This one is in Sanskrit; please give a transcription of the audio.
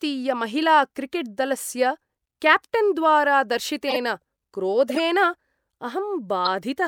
भारतीयमहिलाक्रिकेट्दलस्य क्याप्टेन्द्वारा दर्शितेन क्रोधेन अहं बाधितः।